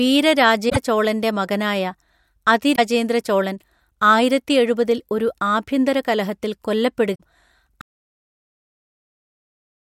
വീരരാജേന്ദ്ര ചോളന്‍റെ മകനായ അതിരാജേന്ദ്ര ചോളൻ ആയിരത്തിഎഴുപതില്‍ ഒരു ആഭ്യന്തര കലഹത്തിൽ കൊല്ലപ്പെടുകയും